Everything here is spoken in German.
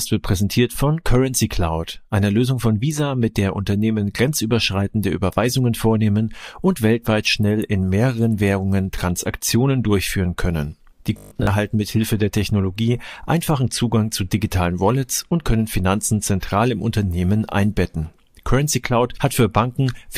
wird präsentiert von Currency Cloud, einer Lösung von Visa, mit der Unternehmen grenzüberschreitende Überweisungen vornehmen und weltweit schnell in mehreren Währungen Transaktionen durchführen können. Die Kunden erhalten mit Hilfe der Technologie einfachen Zugang zu digitalen Wallets und können Finanzen zentral im Unternehmen einbetten. Currency Cloud hat für Banken,